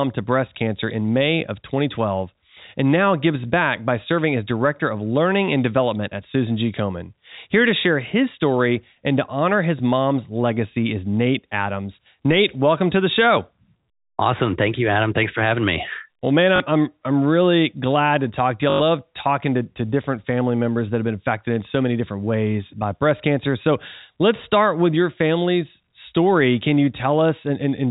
to breast cancer in May of 2012 and now gives back by serving as Director of Learning and Development at Susan G. Komen. Here to share his story and to honor his mom's legacy is Nate Adams. Nate, welcome to the show. Awesome. Thank you, Adam. Thanks for having me. Well, man, I'm I'm I'm really glad to talk to you. love talking to, to different family members that have been affected in so many different ways by breast cancer. So let's start with your family's story. Can you tell us and, and, and